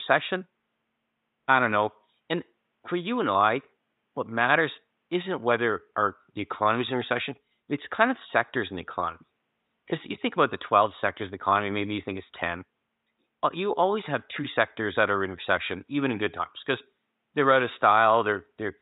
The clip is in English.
recession, I don't know. And for you and I, what matters isn't whether our the is in recession it's kind of sectors in the economy. Because you think about the 12 sectors in the economy, maybe you think it's 10. Uh, you always have two sectors that are in recession, even in good times, because they're out of style, they're, they're,